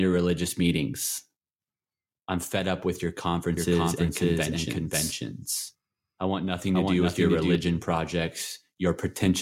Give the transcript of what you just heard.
your religious meetings. I'm fed up with your conferences and conventions. I want nothing to do with your religion projects, your pretentious